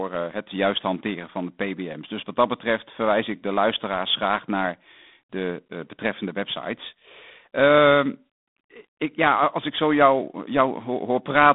het juist hanteren van de PBM's. Dus wat dat betreft verwijs ik de luisteraars graag naar de betreffende websites. Ehm, ja, als ik zo jou, hoor praten,